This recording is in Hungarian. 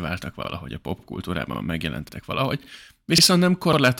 váltak valahogy a popkultúrában, megjelentek valahogy, viszont nem korlátozódnék